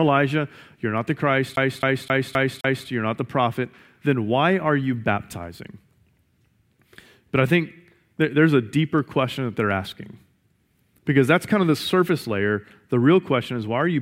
Elijah, you're not the Christ, you're not the prophet, then why are you baptizing? But I think th- there's a deeper question that they're asking because that's kind of the surface layer. The real question is why are you